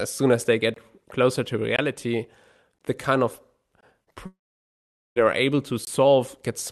as soon as they get closer to reality the kind of problem they're able to solve gets